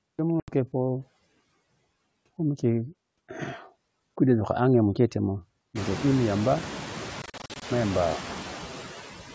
wi wo mu khe, poh wɛ mikye yi ghi khu ɗuȝu ka anhe mu ke temun ni ɗhita ɗhimmi yamba ma yamba